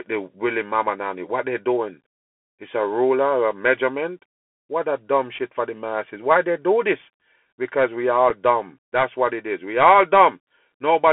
with the willing mama nanny. What they doing? It's a ruler or a measurement? What a dumb shit for the masses. Why they do this? Because we all dumb. That's what it is. We all dumb. Nobody